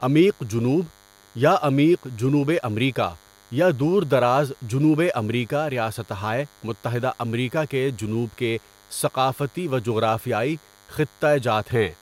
عمیق جنوب یا عمیق جنوبِ امریکا یا دوردراز جنوبِ امریکاریاستہائے متحدہ امریکا کے جنوب کے ثقافتی و جغرافیائی خِطّہ جات ہیں.